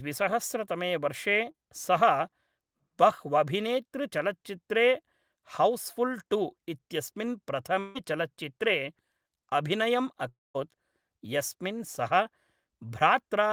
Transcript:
वर्षे सः बह्वभिनेतृचलच्चित्रे हौस्फुल् टु इत्यस्मिन् प्रथमे चलच्चित्रे अभिनयम् अकरोत्, यस्मिन् सः भ्रात्रा